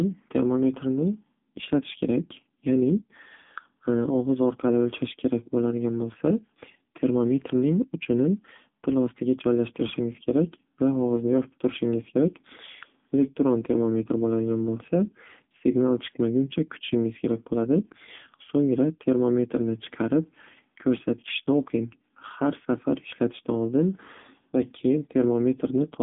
termometrni ishlatish kerak ya'ni og'iz orqali o'lchash kerak bo'ladigan bo'lsa termometrning uchini til ostiga joylashtirishingiz kerak va og'izni yopib turishingiz kerak. Elektron termometr bo'ladigan bo'lsa signal chiqmaguncha kutishingiz kerak bo'ladi so'ngra termometrni chiqarib ko'rsatkichni o'qing xar safar ishlatishdan oldin va keyin termometrni